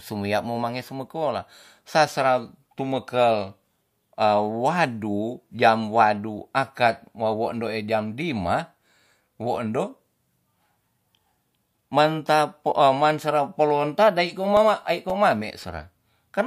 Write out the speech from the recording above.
sumia mo mange sumi kola sa sera tumekel awadu jam wadu akat wawo endo e jam lima wo endo man ta pe man sera polonta dai ko mama ai ko mame sera